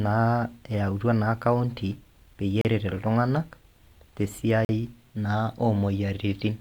naa eautua naa counti peyie eret iltunganak, tesiai naa oomoyiaritin.